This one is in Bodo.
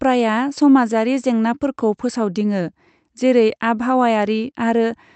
च'पड़ाया सामाजारि जेंनाफोरखौ फोसावदिङो, जेरै आबहावायारि आरो